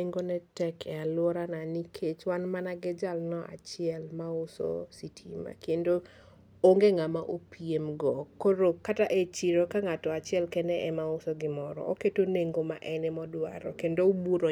nengone tek e aluorana nikech wan mana gi jalno achiel ma uso sitima, kendo onge ng'ama opiemo go koro, kata e chiro ka ng'ato achiel kende ema uso gimoro oketo nengo ma ene modwaro kendo ubro